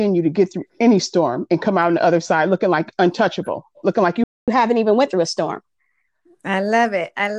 you to get through any storm and come out on the other side looking like untouchable, looking like you haven't even went through a storm. I love it. I